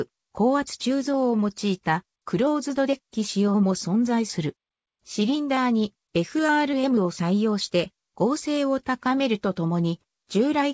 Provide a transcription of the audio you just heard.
高圧鋳造を用いたクローズドデッキ仕様も存在する。シリンダーに FRM を採用して合成を高めるとともに従来